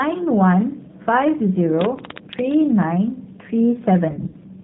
nine one five zero three nine three seven